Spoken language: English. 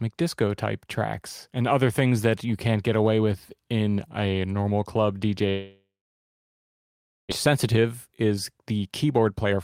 disco type tracks and other things that you can't get away with in a normal club DJ Sensitive is the keyboard player